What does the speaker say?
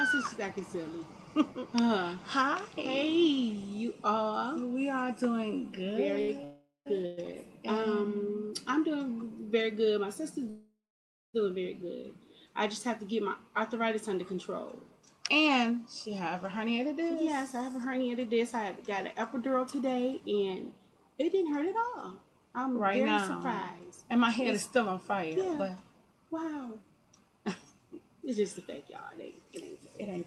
My sister's acting silly. uh, Hi. Hey, you are. We are doing good. Very good. Um, I'm doing very good. My sister's doing very good. I just have to get my arthritis under control. And she have a herniated disc. Yes, I have a herniated disc. I got an epidural today, and it didn't hurt at all. I'm right very now. surprised. And my head it's, is still on fire. Yeah. But wow. it's just a fake y'all. It ain't, it ain't, for real. It ain't